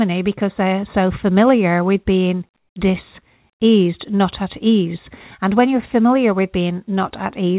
because they're so familiar with being dis eased, not at ease. And when you're familiar with being not at ease,